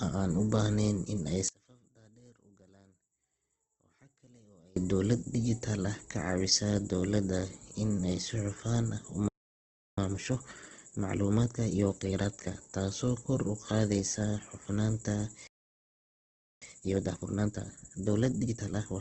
aan u baahnayn in ay safaf dhaadheer galaan. Waxa kale oo ay dowlad digital ah ka caawisaa dowladda in ay si hufan u maamusho macluumaadka iyo kheyraadka, taasoo kor u qaadaysa hufnaanta iyo daahfurnaanta. Dowlad digital ah